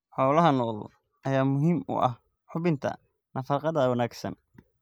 Xoolaha nool ayaa muhiim u ah hubinta nafaqada wanaagsan.